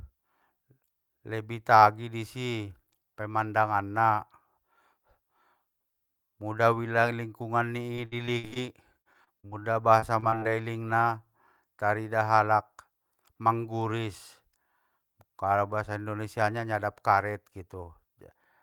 lebih tagi disi!, pemandanganna, muda wilangi lingkungan ni i iligi, muda bahasa mandailingna, tarida halak mangguris, kalo bahasa indonesianya nyadap karet gitu,